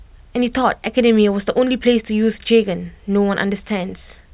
and you thought academia was the only place to use jargon no one understands